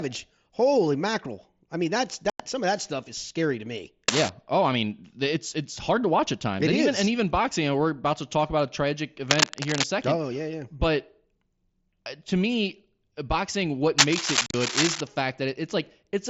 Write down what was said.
Holy mackerel. I mean, that's that. Some of that stuff is scary to me. Yeah. Oh, I mean, it's it's hard to watch at times. It and is. even and even boxing. You know, we're about to talk about a tragic event here in a second. Oh yeah, yeah. But uh, to me, boxing, what makes it good is the fact that it's like it's